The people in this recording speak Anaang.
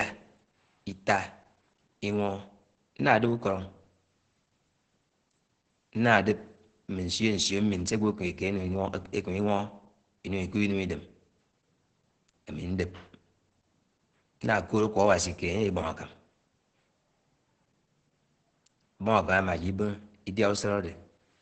ìtáa, ìñwọñg nnadép úkóọ. nnadẽp mme nsionsiò mmẽñ sé agwõ kélé kẽkẽ ákámè inwọñgọ iñúng íkóp íném idém ámi ndép. Nnàkód aku-Áwasí kéed ánye àlibóng, akàm, bong-àkám amã ájíd ìbõnõ ìdiá ùchólọ ade.